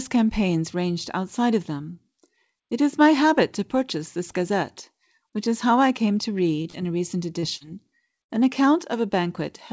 campaigns ranged outside of them. It is my habit to purchase this Gazette, which is how I came to read, in a recent edition, an account of a banquet